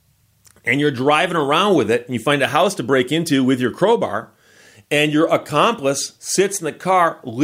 and you're driving around with it and you find a house to break into with your crowbar and your accomplice sits in the car